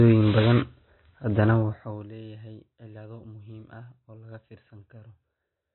badan, haddana wuxuu leeyahay cillado muhiim ah oo laga fiirsan karo.